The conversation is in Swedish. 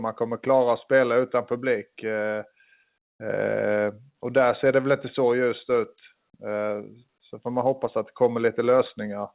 man kommer klara att spela utan publik. Eh, eh, och där ser det väl inte så ljust ut. Eh, så får man hoppas att det kommer lite lösningar.